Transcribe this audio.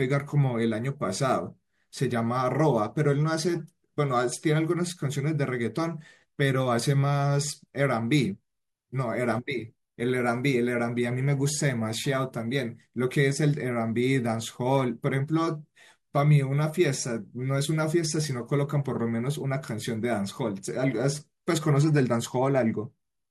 pegar como el año pasado. Se llama Arroba, pero él no hace, bueno, hace- tiene algunas canciones de reggaetón, pero hace más R&B. No, Mm. R&B. El R&B, el R&B a mí me gusta demasiado también. Lo que es el R&B, dancehall, por ejemplo, para mí una fiesta no es una fiesta si no colocan por lo menos una canción de dancehall. Se- al- has- Pues conoces del dancehall algo.